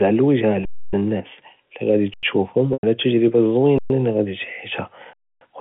עלא אלווגה עלנאאסים ליגאדי תשופهوم עלא אלתג'רבה אלזוינה ליגאדי תעיישה,